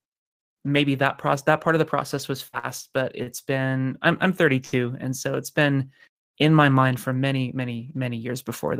maybe that process that part of the process was fast but it's been I'm, I'm 32 and so it's been in my mind for many many many years before